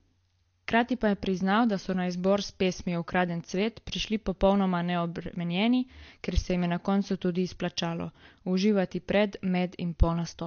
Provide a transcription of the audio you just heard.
Hkrati pa je priznal, da so na izbor s pesmijo Ukraden cvet prišli popolnoma neobremenjeni, kar se jim je na koncu tudi izplačalo: "Uživati pred, med in po nastopu!